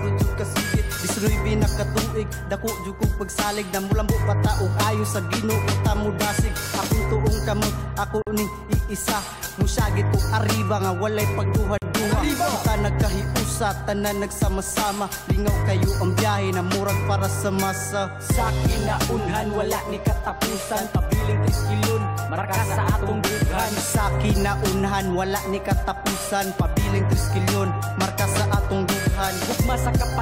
jud kasigit Disunoy binakatuig Dako jud kong pagsalig Namulambo patao kayo sa ginoo Tamudasig Ako kamot ako ni iisa musagit ko arriba nga walay pagduha-duha ta nagkahiusa tanan nagsama-sama lingaw kayo ang biyahe na murag para sa masa sa kinaunhan wala ni katapusan pabiling triskilon, kilon sa atong bilhan sa kinaunhan wala ni katapusan pabiling triskilon, kilon marka sa atong bilhan gugma sa